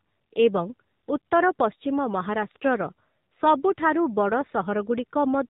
ଏବଂ ଉତ୍ତର ପଶ୍ଚିମ ମହାରାଷ୍ଟ୍ରର ସବୁଠାରୁ ବଡ଼ ସହରଗୁଡ଼ିକ